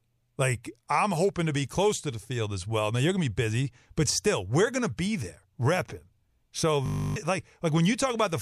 Like I'm hoping to be close to the field as well. Now you're gonna be busy, but still, we're gonna be there repping. So is like like when you talk about the